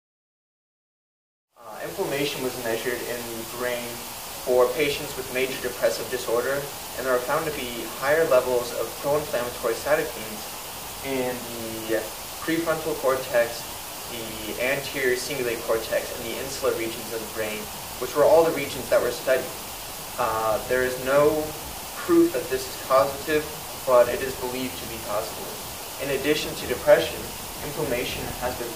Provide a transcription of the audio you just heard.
In one study done, uh, inflammation was measured in the brain for patients with major depressive disorder, and there were found to be higher levels of pro-inflammatory cytokines the prefrontal cortex, the anterior cingulate cortex, and the insular regions of the brain, which were all the regions that were studied. Uh, there is no proof that this is causative, but it is believed to be causative. In addition to depression, inflammation has been